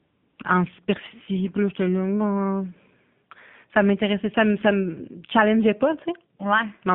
en superficie. Puis là, j'étais là, ça m'intéressait, ça me, ça me challengeait pas, tu sais. Ouais.